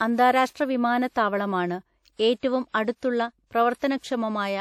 അന്താരാഷ്ട്രവിമാനത്താവളമാണ് ഏറ്റവും അടുത്തുള്ള പ്രവർത്തനക്ഷമമായ